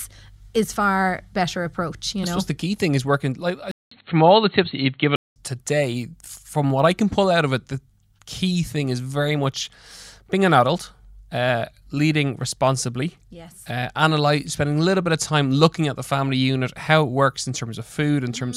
is far better approach. You know, suppose the key thing is working. Like I suppose from all the tips that you've given us today, from what I can pull out of it, the key thing is very much being an adult, uh, leading responsibly. Yes. Uh, analyze, spending a little bit of time looking at the family unit, how it works in terms of food, in terms